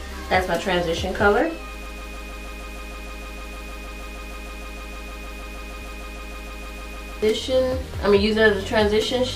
That's my transition color. transition. I'm going to use it as a transition